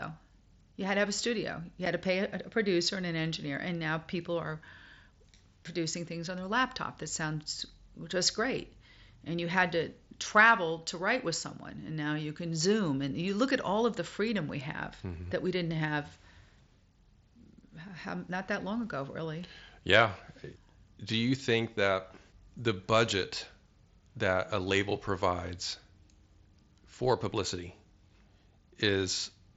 You had to have a studio. You had to pay a producer and an engineer. And now people are producing things on their laptop that sounds just great and you had to travel to write with someone and now you can zoom and you look at all of the freedom we have mm-hmm. that we didn't have not that long ago really yeah do you think that the budget that a label provides for publicity is